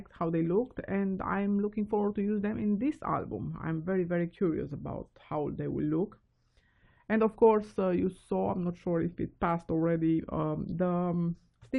how they looked and I'm looking forward to use them in this album. I'm very, very curious about how they will look. And of course, uh, you saw, I'm not sure if it passed already, um, the um,